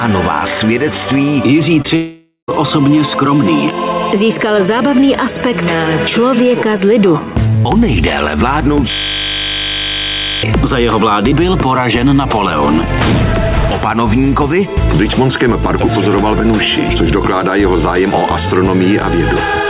nová svědectví. Jiří třetí osobně skromný. Získal zábavný aspekt člověka z lidu. O nejdéle vládnoucím Za jeho vlády byl poražen Napoleon o panovníkovi? V Richmondském parku pozoroval Venuši, což dokládá jeho zájem o astronomii a vědu.